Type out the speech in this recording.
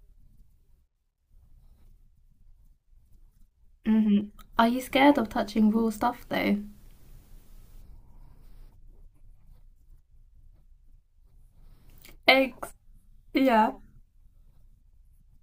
Mm-hmm. Are you scared of touching raw stuff though? Eggs. Yeah.